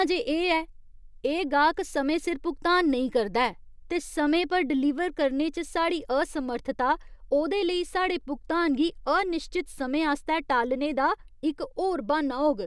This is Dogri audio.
जे एह् ऐ, एह् गाह्क समें सिर भुगतान नेईं करदा ऐ ते समें पर डलीवर करने च साढ़ी असमर्थता ओह्दे लेई साढ़े भुगतान गी अनिश्चत समें आस्तै टालने दा इक होर ब्हान्ना होग।